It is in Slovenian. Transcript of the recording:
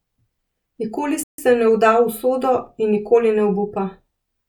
Nikoli se ne vda v usodo in nikoli ne obupa.